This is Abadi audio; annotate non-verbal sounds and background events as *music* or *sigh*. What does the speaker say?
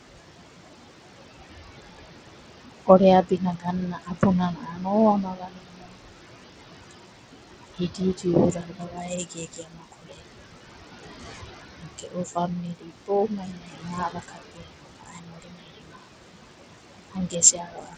ore abina *unintelligible* abunana ama vanonoa ididiuda gava egege ama koreda inoku e'u famlida ibouboudadai liaen nai ima ava kapea inoku a'ana gesia ro'ava.